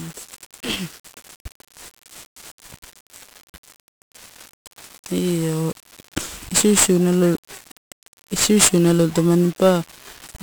io isuisu nalo tamanipa